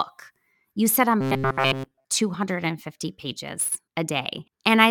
book. You said, I'm going to write 250 pages a day. And I